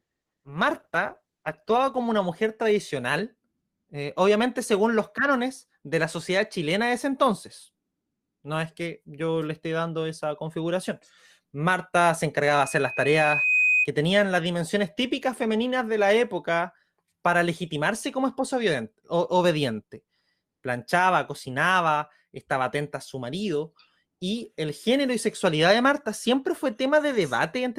Marta actuaba como una mujer tradicional, eh, obviamente según los cánones de la sociedad chilena de ese entonces. No es que yo le esté dando esa configuración. Marta se encargaba de hacer las tareas que tenían las dimensiones típicas femeninas de la época para legitimarse como esposa obediente. Planchaba, cocinaba, estaba atenta a su marido y el género y sexualidad de Marta siempre fue tema de debate entre